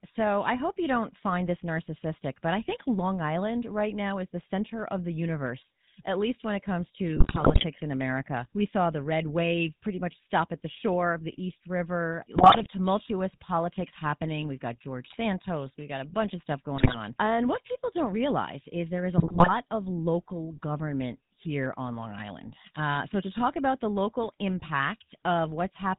So, I hope you don't find this narcissistic, but I think Long Island right now is the center of the universe, at least when it comes to politics in America. We saw the red wave pretty much stop at the shore of the East River, a lot of tumultuous politics happening. We've got George Santos, we've got a bunch of stuff going on. And what people don't realize is there is a lot of local government here on Long Island. Uh, so, to talk about the local impact of what's happening